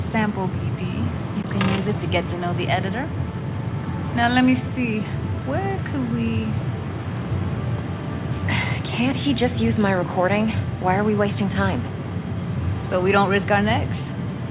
sample BD. You can use it to get to know the editor. Now let me see. Where could we... Can't he just use my recording? Why are we wasting time? So we don't risk our necks?